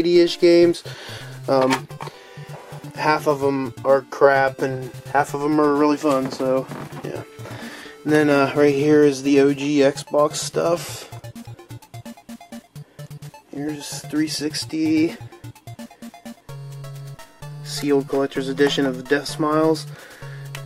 80-ish games. Um, half of them are crap and half of them are really fun, so yeah. And then uh, right here is the OG Xbox stuff. Here's 360 sealed collector's edition of Deathsmiles.